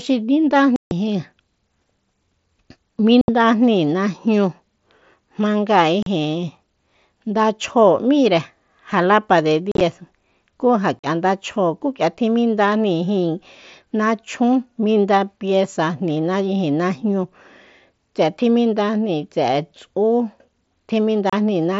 xi nindajni jin mindajni najñu jmanga ndach'jo m'íre jalapa de días kú ja k'ia ndach'jo ku k'ia tjimindajni jin nachjun minda piesajni najñúu k'ia timindajni tse'e tsú tjimindjni